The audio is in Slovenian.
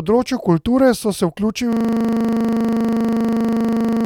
področju kulture so se vključili